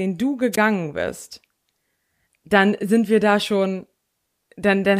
den du gegangen bist, dann sind wir da schon, dann, dann